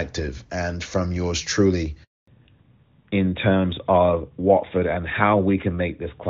collective and from yours truly in terms of Watford and how we can make this